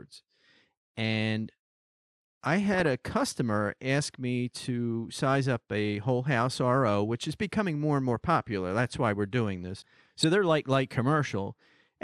And I had a customer ask me to size up a whole house RO, which is becoming more and more popular. That's why we're doing this. So they're like light commercial.